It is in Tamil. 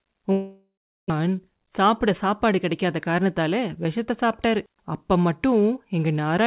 சிவபெருமான் சாப்பிட சாப்பாடு கிடைக்காத காரணத்தால் விஷத்தை சாப்பிட்டாரு அப்போ மட்டும் எங்கள்